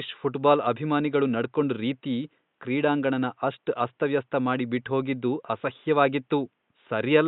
football ಅಭಿಮಾನಿಗಳು ನಡ್ಕೊಂಡ್ ರೀತಿ, ಕ್ರೀಡಾಂಗಣನ ಅಷ್ಟ್ ಅಸ್ತವ್ಯಸ್ತ ಮಾಡಿ ಬಿಟ್ಹೋಗಿದ್ದು ಅಸಹ್ಯ್ವಾಗಿತ್ತು, ಸರಿಯಲ್ಲ